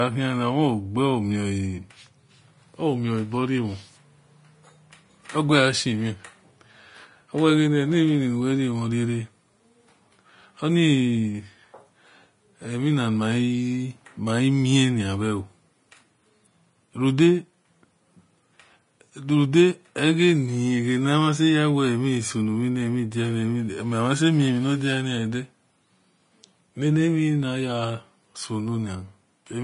omaewogemi ogemiaboramn ooraasimi oweanimini uweramo race oniamiaeminieuo udaeganeunase yaweamisun veni amidina amidina masemiodani-ede nanaminaya sonuna